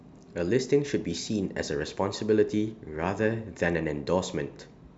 A listing should be seen as A responsibility rather than an endorsement